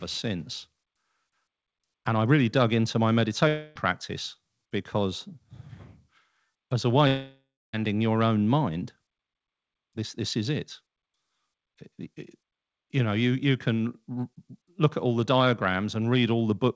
since. And I really dug into my meditation practice because, as a way understanding your own mind, this, this is it. you know, you, you can look at all the diagrams and read all the books